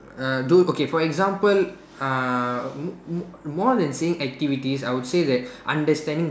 err do okay for example uh m~ m~ more than saying activities I would say that understanding